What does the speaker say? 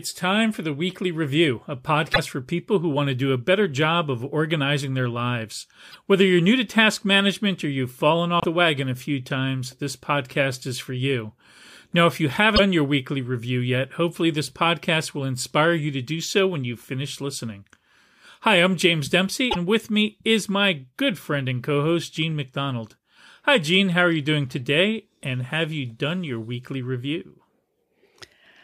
It's time for the weekly review, a podcast for people who want to do a better job of organizing their lives. Whether you're new to task management or you've fallen off the wagon a few times, this podcast is for you. Now, if you haven't done your weekly review yet, hopefully this podcast will inspire you to do so when you have finished listening. Hi, I'm James Dempsey, and with me is my good friend and co host, Jean MacDonald. Hi, Jean. How are you doing today? And have you done your weekly review?